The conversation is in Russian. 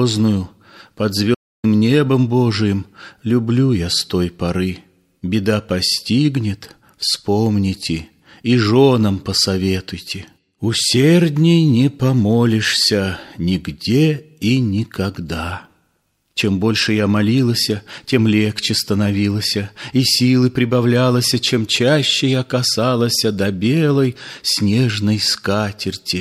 морозную под звездным небом Божиим люблю я с той поры. Беда постигнет, вспомните и женам посоветуйте. Усердней не помолишься нигде и никогда. Чем больше я молилася, тем легче становилася, И силы прибавлялася, чем чаще я касалась До белой снежной скатерти,